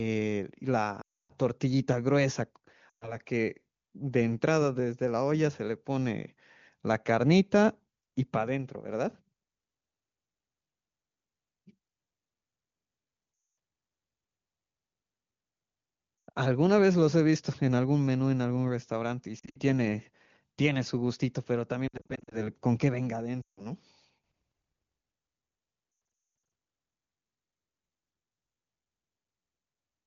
eh, la, tortillita gruesa que de entrada desde la olla se le pone la carnita y para adentro, ¿verdad? Alguna vez los he visto en algún menú, en algún restaurante, y sí tiene, tiene su gustito, pero también depende del con qué venga adentro, ¿no?